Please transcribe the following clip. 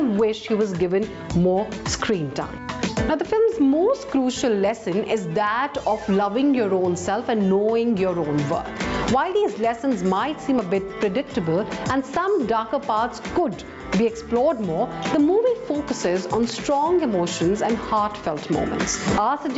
wish he was given more screen time. Now, the film's most crucial lesson is that of loving your own self and knowing your own worth. While these lessons might seem a bit predictable and some darker parts could be explored more, the movie focuses on strong emotions and heartfelt moments. Our